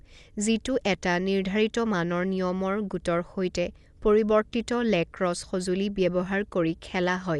ৰূপ যিটো এটা নিৰ্ধাৰিত মানৰ নিয়মৰ গোটৰ সৈতে পৰিৱৰ্তিত লেক্ৰছ সঁজুলি ব্যৱহাৰ কৰি খেলা হয়।